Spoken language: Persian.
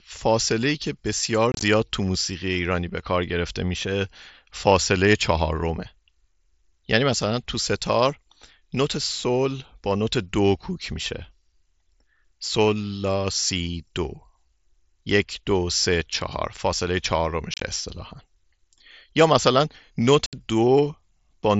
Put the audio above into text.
فاصله ای که بسیار زیاد تو موسیقی ایرانی به کار گرفته میشه فاصله چهار رومه یعنی مثلا تو ستار نوت سل با نوت دو کوک میشه سل لا سی دو یک دو سه چهار فاصله چهار رومشه یا مثلا نوت دو با